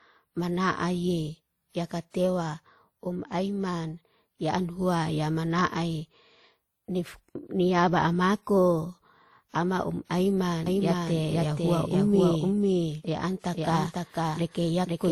mana'aye, ya katewa um'ayman, ya anhua, ya mana'ayi, nifniaba amako, ama um'ayman, yate ya huwa umi, ya antaka leke yako